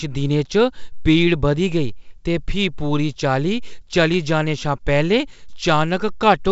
दिनें च पीड़ बधी गेई ते फ्ही पूरी चाल्ली चली जाने शा पैह्‌लें चानक घट्ट